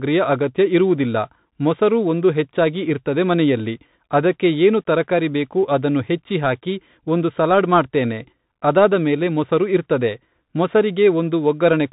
ಅಗತ್ಯ ಇರುವುದಿಲ್ಲ ಮೊಸರು ಒಂದು ಹೆಚ್ಚಾಗಿ ಇರ್ತದೆ ಮನೆಯಲ್ಲಿ ಅದಕ್ಕೆ ಏನು ತರಕಾರಿ ಬೇಕು ಅದನ್ನು ಹೆಚ್ಚಿ ಹಾಕಿ ಒಂದು ಸಲಾಡ್ ಮಾಡ್ತೇನೆ ಅದಾದ ಮೇಲೆ ಮೊಸರು ಇರ್ತದೆ ಮೊಸರಿಗೆ ಒಂದು ಒಗ್ಗರಣೆ